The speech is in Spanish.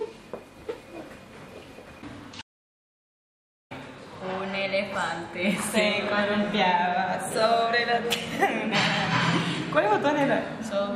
Un elefante se columpiaba sobre la tierra. ¿Cuál botón era? sobre